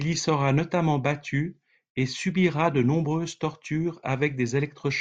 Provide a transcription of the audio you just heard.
y sera notamment battu et subira de nombreuses tortures avec électrochocs.